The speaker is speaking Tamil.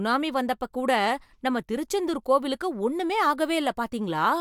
சுனாமி வந்தப்ப கூட நம்ம திருச்செந்தூர் கோவிலுக்கு ஒண்ணுமே ஆகவே இல்ல பாத்தீங்களா!